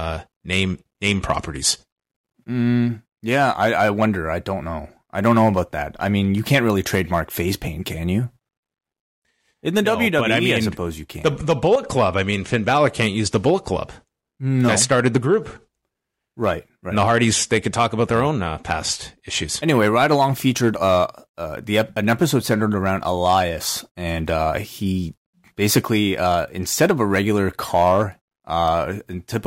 uh, name name properties. Mm, yeah, I, I wonder. I don't know. I don't know about that. I mean, you can't really trademark face paint, can you? In the no, WWE, I, mean, I suppose you can. The, the Bullet Club. I mean, Finn Balor can't use the Bullet Club. No, I started the group. Right, right. And the Hardys, they could talk about their own uh, past issues. Anyway, Ride Along featured uh, uh, the ep- an episode centered around Elias, and uh, he basically uh, instead of a regular car, uh,